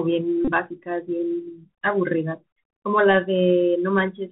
bien básicas, bien aburridas, como la de No Manches